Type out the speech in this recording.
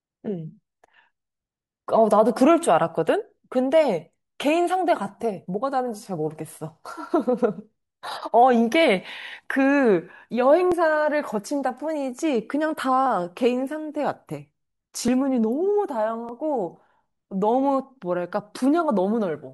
응. 어, 나도 그럴 줄 알았거든? 근데 개인 상대 같아. 뭐가 다른지 잘 모르겠어. 어, 이게 그 여행사를 거친다 뿐이지 그냥 다 개인 상태 같아. 질문이 너무 다양하고 너무 뭐랄까 분야가 너무 넓어.